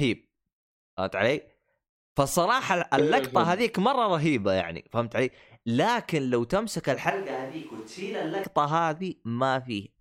رهيب فهمت علي؟ فالصراحه إيه، اللقطه هذيك مره رهيبه يعني فهمت علي لكن لو تمسك الحلقه هذيك وتشيل اللقطه هذه ما فيه